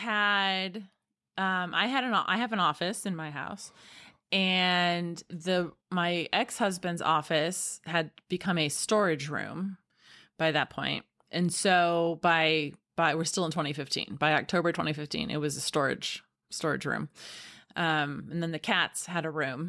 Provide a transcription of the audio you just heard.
had um, I had an I have an office in my house, and the my ex husband's office had become a storage room by that point, and so by by we're still in 2015. By October 2015, it was a storage storage room, um, and then the cats had a room.